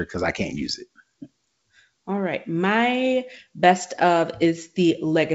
because I can't use it. All right, my best of is the legacy